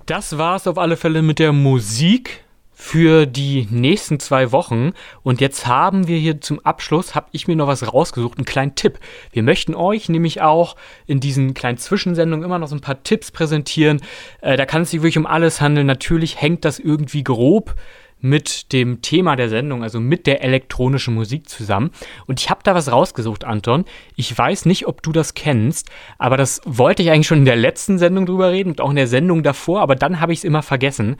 Das war's auf alle Fälle mit der Musik für die nächsten zwei Wochen. Und jetzt haben wir hier zum Abschluss, habe ich mir noch was rausgesucht, einen kleinen Tipp. Wir möchten euch nämlich auch in diesen kleinen Zwischensendungen immer noch so ein paar Tipps präsentieren. Äh, da kann es sich wirklich um alles handeln. Natürlich hängt das irgendwie grob mit dem Thema der Sendung, also mit der elektronischen Musik zusammen. Und ich habe da was rausgesucht, Anton. Ich weiß nicht, ob du das kennst, aber das wollte ich eigentlich schon in der letzten Sendung drüber reden und auch in der Sendung davor, aber dann habe ich es immer vergessen.